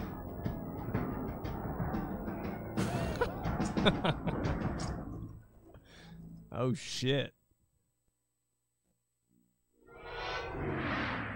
oh shit.